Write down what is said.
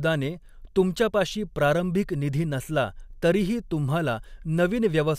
अनुदाने तुमच्यापाशी प्रारंभिक निधी नसला तरीही तुम्हाला नवीन व्यवसाय